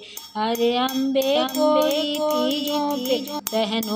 हरे अम्बे कोई तीजों पे पहनो